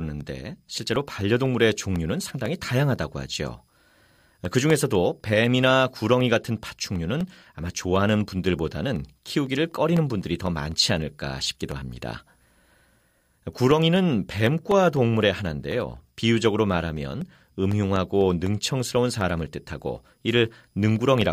떠오르는데 실제로 반려동물의 종류는 상당히 다양하다고 하죠. 그 중에서도 뱀이나 구렁이 같은 파충류는 아마 좋아하는 분들보다는 키우기를 꺼리는 분들이 더 많지 않을까 싶기도 합니다. 구렁이는 뱀과 동물의 하나인데요. 비유적으로 말하면 음흉하고 능청스러운 사람을 뜻하고 이를 능구렁이라고도